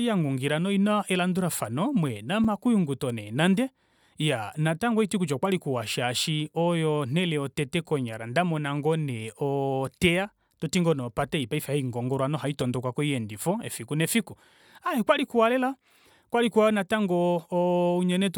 yangungila noina elandulafano muhena omakuyunguto nande nande iyaa natango ohaiti kutya okwali kuwa shaashi oyo onele yotete konyala ndamona ngoo nee oteya toti ngoo nee opate ei paife haingongolwa noha itondokwa koyeendifo efiku nefiku aaye okwali kuwa lela okwali kuwa yoo natango oo unene tuu